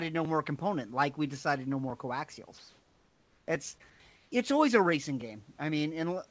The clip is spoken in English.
no more component, like we decided no more coaxials, it's it's always a racing game. I mean, and